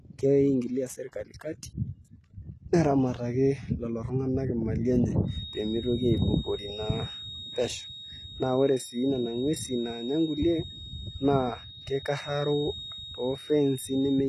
kiingilia sirkali kati neramataki lelo tung'anak imali enye pee mitoki aibukori naa pesho naa ore sii Nena nguesi naanya nkulie naa kikarraro toofenci